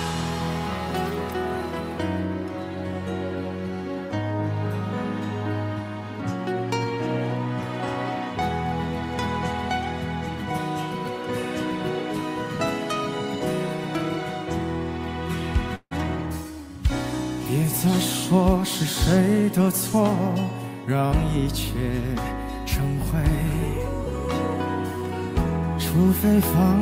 再说是谁的错，让一切成灰？除非放